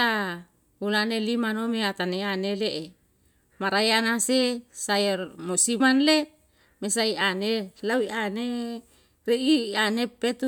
hulane lima nome hataliane lee marayana see sayur musiman lee saiane loi anee rei anee